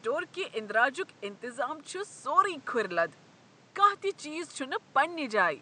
Store كہِ اندراجک انتظام چھُ سورُے كھُرِ لد ۔ کانٛہہ تِہ چیٖز چھُنہٕ پنٛنہِ جایہِ۔